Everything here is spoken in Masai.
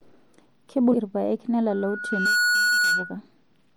Kebulu irpaek nelalau te newoshu ntapuka.